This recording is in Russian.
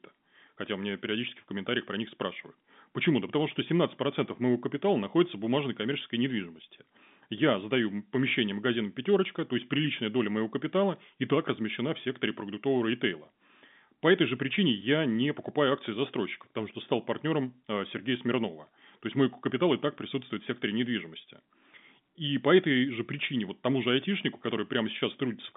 Хотя мне периодически в комментариях про них спрашивают. Почему? Да потому что 17% моего капитала находится в бумажной коммерческой недвижимости. Я сдаю помещение магазина «Пятерочка», то есть приличная доля моего капитала и так размещена в секторе продуктового ритейла. По этой же причине я не покупаю акции застройщиков, потому что стал партнером э, Сергея Смирнова. То есть мой капитал и так присутствует в секторе недвижимости. И по этой же причине вот тому же айтишнику, который прямо сейчас трудится в